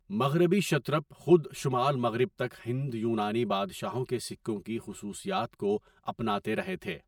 مغربی شترپ خود شمال مغرب تک ہند یونانی بادشاہوں کے سکوں کی خصوصیات کو اپناتے رہے تھے۔